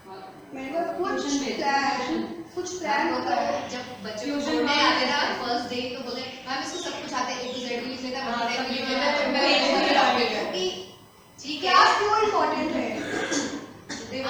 मैंने कहा कुछ प्लान कुछ प्लान होता है जब बच्चे को छोड़ने आते ना फर्स्ट डे तो बोले मैम इसको सब कुछ आता है ए टू जेड भी लिख लेता है